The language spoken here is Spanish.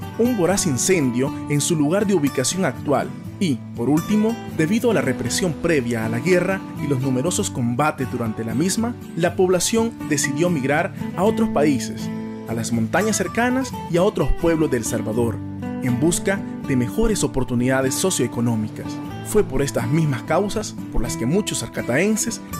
un voraz incendio en su lugar de ubicación actual, y, por último, debido a la represión previa a la guerra y los numerosos combates durante la misma, la población decidió migrar a otros países, a las montañas cercanas y a otros pueblos del Salvador, en busca de mejores oportunidades socioeconómicas. Fue por estas mismas causas por las que muchos arcataenses